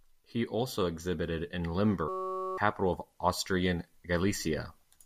He also exhibited in Lemberg, capital of Austrian Galicia.